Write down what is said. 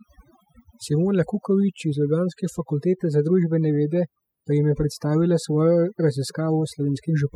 Simona Kukovič iz ljubljanske fakultete za družbene vede pa jim je predstavila svojo raziskavo o slovenskih